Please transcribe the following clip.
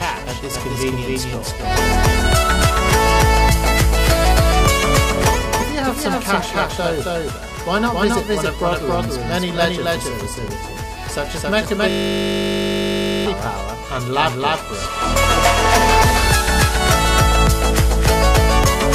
cash at this convenience store? If you have some cash left over, why not visit one of Rotherham's many leisure facilities such as Mecca Bingo, Power, and Ladbrokes.